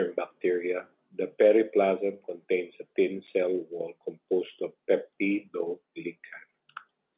bacteria, the periplasm contains a thin cell wall composed of peptidoglycan.